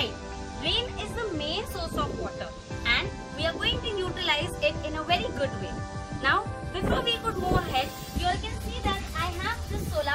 Rain is the main source of water and we are going to utilize it in a very good way. Now, before we could move ahead, you all can see that I have this solar